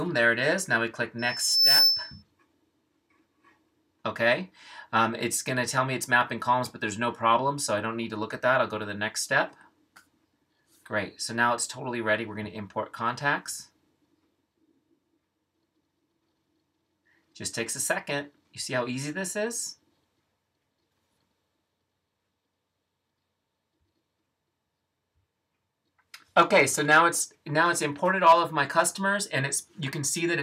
there it is. Now we click next step. Okay, um, it's going to tell me it's mapping columns, but there's no problem, so I don't need to look at that. I'll go to the next step. Great, so now it's totally ready. We're going to import contacts. Just takes a second. You see how easy this is? Okay, so now it's now it's imported all of my customers and it's you can see that